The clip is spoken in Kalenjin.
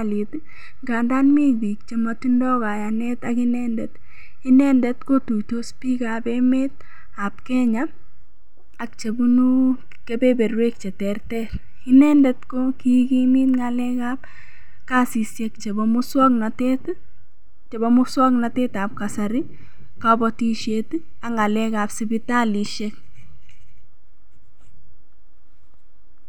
gandan mi bik chematidoikayanet ak inendet inendet koyuitos bik ab emet ab Kenya ak chebunu kebeberwek alak cheterter inendet ko kikimin ngalek ab kasishek chebo muswaknatet ab kasari kabatishet ag sibitalishek